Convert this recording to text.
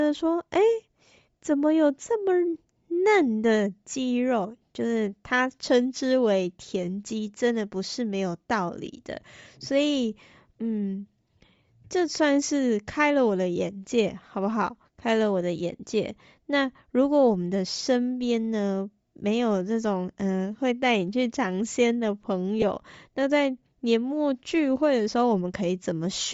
得说，哎，怎么有这么嫩的鸡肉？就是它称之为田鸡，真的不是没有道理的。所以，嗯，这算是开了我的眼界，好不好？开了我的眼界。那如果我们的身边呢，没有这种，嗯，会带你去尝鲜的朋友，那在。年末聚会的时候，我们可以怎么选